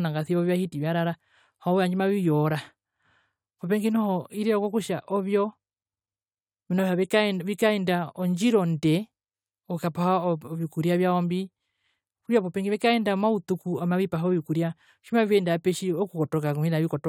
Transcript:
tjimonangarasi nambano vyahiti vyarara owo handje maviyoora popengi noho irira kkokutja ovyo mena kutja vikae vikaenda ondjira onde okukapa oo ovikuria vyao mbi okutja popengi vikaenda omautuku amavipaha ovikuria tjimapeende aapetji okukota okuyenda aavikotoka